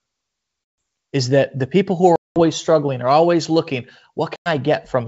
is that the people who are always struggling are always looking, what can I get from